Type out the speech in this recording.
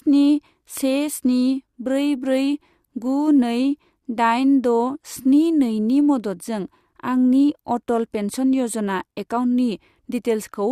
स्नि से स्नि ब्रै ब्रै गु नै दाइन द' स्नि नैनि मददजों आंनि अटल पेन्सन य'जना एकाउन्टनि डिटेइल्सखौ